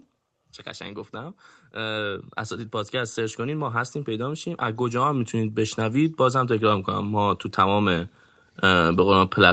چه قشنگ گفتم اساتید پادکست سرچ کنین ما هستیم پیدا میشیم از کجا هم میتونید بشنوید بازم تکرار میکنم ما تو تمام به قول پلتفرم